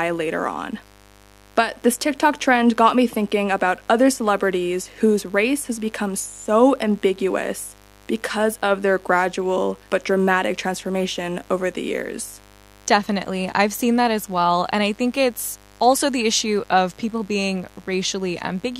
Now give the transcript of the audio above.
later on. But this TikTok trend got me thinking about other celebrities whose race has become so ambiguous because of their gradual but dramatic transformation over the years. Definitely. I've seen that as well. And I think it's also the issue of people being racially